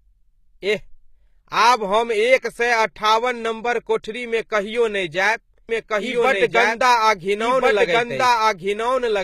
एह! आब हम एक सए अठाबन नम्बर कोठरीमे कहियो नहि जायब। ई बड्ड गन्दा आ घिनाऔन लगैत अछि।